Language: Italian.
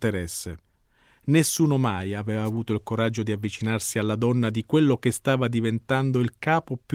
interesse. Nessuno mai aveva avuto il coraggio di avvicinarsi alla donna di quello che stava diventando il capo